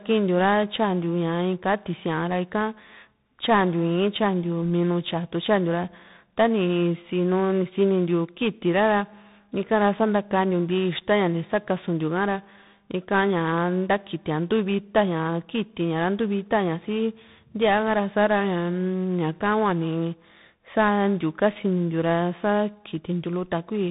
kintiu ra tyantiu in ka´a tisía ra ika tyantiu in tyantiu minu tyatu tyantiu ra ta ni sinu ni sintiu kitira ra ika ra santakantiu ntii ixta ña ni sakasuntiu ha´ra ika ñaa ntakitía ntu vita ña kiiti ñaa ra ntuu vita ña sii ntíaa ka ra sa´ra ñaka hua ni santiu kasinintiu sa kitintiu lu takui